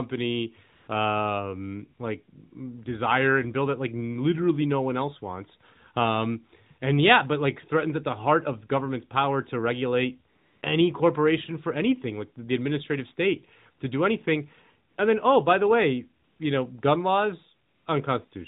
company um, like desire and build that like literally no one else wants. Um, and yeah, but like threatens at the heart of government's power to regulate any corporation for anything, like the administrative state to do anything. And then, oh, by the way, you know, gun laws unconstitutional.